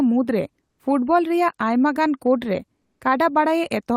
ᱢᱩᱫᱽᱨᱮ ᱯᱷᱩᱴᱵᱚᱞ ᱨᱮᱭᱟᱜ ᱟᱭᱢᱟᱜᱟᱱ ᱠᱳᱰᱨᱮ ᱠᱟᱰᱟᱵᱟᱲᱟᱭᱮ ᱮᱛᱚᱦᱚᱵ